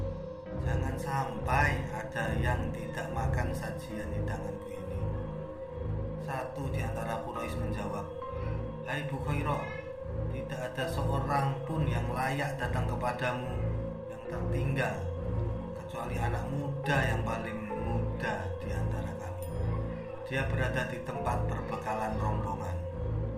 jangan sampai ada yang tidak makan sajian hidanganku ini. Satu di antara Quraisy menjawab, Hai Bukhairah, tidak ada seorang pun yang layak datang kepadamu yang tertinggal, kecuali anak muda yang paling muda di antara kami. Dia berada di tempat perbekalan rombongan.